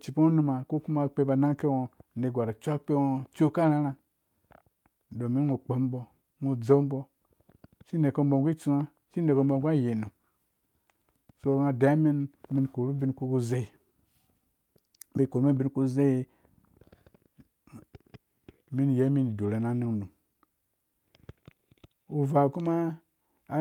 cipungho numa kokuma akpe ba nangke ngho anet gwar ciu kpe ngho ciu ka rharha domin ngho kpom umbo ngho dzeu umbo si neko umbo gu tsũwã si neko umbo gũ ayetnum. so ngha deiwa men men korhu ubin ku zei bai korhuman ubinku zei men yei men idor na nangh unum uvaa kuma ai